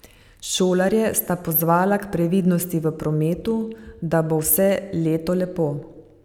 Šolarje sta pozvala k previdnosti v prometu, da bo vse leto lepo.